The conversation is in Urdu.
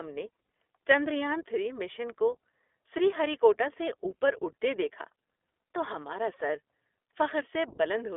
ہم نے چندریان تھری مشن کو سری ہری کوٹا سے اوپر اٹھتے دیکھا تو ہمارا سر فخر سے بلند ہو